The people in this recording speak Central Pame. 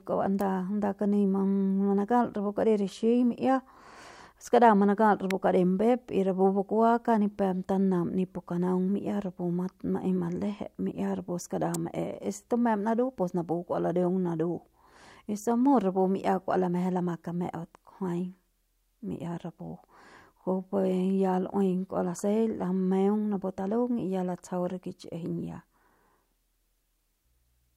kua ba nda nda kani manakal rapu kari rixiñ mi'ia skaraja manakal rapu kari mbep y rapu bukua kaung ni pep tanam ni pu kanaung mi'ia rapu mat maei malajei mi'ia rapu skadaja mae y si tumem naru pus napu kua ladeung naru y si mut rapu mi'ia kua lamaje lama kame'eut kujuai mi'ia rapu kujupu ya lu'uei ua laseil lameung napu talung y ya latsjau re kich'ijiñ ya.